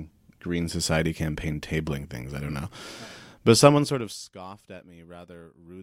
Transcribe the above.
green society campaign tabling things i don't know but someone sort of scoffed at me rather rudely